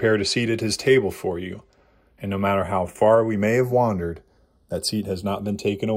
prepared a seat at his table for you, and no matter how far we may have wandered, that seat has not been taken